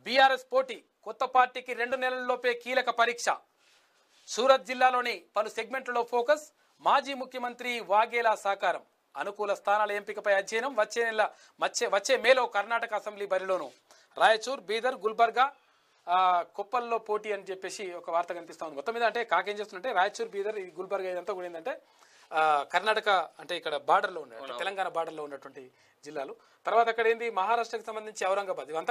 BRS పోటీ కొత్త పార్టీకి రెండు నెలల్లోపే కీలక పరీక్ష సూరత్ జిల్లాలోని పలు సెగ్మెంట్లలో ఫోకస్ మాజీ ముఖ్యమంత్రి వాఘేలా సాకారం అనుకూల స్థానాల ఎంపికపై అధ్యయనం వచ్చే నెల వచ్చే వచ్చే మేలో కర్ణాటక అసెంబ్లీ బరిలోను రాయచూర్ బీదర్ గుల్బర్గా కుప్పల్లో పోటీ అని చెప్పేసి ఒక వార్త కనిపిస్తా ఉంది మొత్తం మీద అంటే కాకేం చేస్తుందంటే రాయచూర్ బీదర్ గుల్బర్గా ఇదంతా కూడా ఏంటంటే కర్ణాటక అంటే ఇక్కడ బార్డర్లో ఉన్న తెలంగాణ బార్డర్లో ఉన్నటువంటి జిల్లాలు తర్వాత అక్కడ ఏంది మహారాష్ట్రకి సంబంధించి ఔరంగాబాద్ ఇవంతా